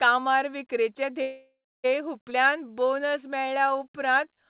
कामार विक्रेचें ध्येय हुंपिल्ल्यान बोनस मेळ्ळ्या उपरांत